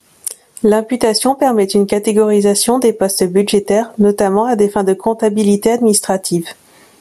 L'imputation permet une catégorisation des postes budgétaires notamment à des fins de comptabilité administrative.